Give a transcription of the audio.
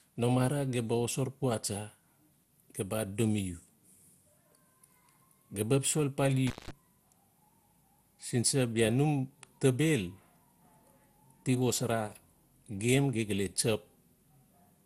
No mara ge ba xosar pua tsa gem ba adodomi iu, gem ba xap sol papali sin sa bia num table ti xosara gem, gem ga le tsap.